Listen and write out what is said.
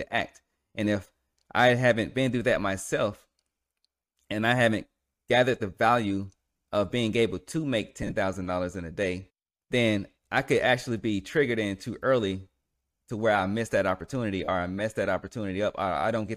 to act. And if I haven't been through that myself and I haven't gathered the value of being able to make $10,000 in a day, then I could actually be triggered in too early to where I miss that opportunity or I mess that opportunity up or I don't get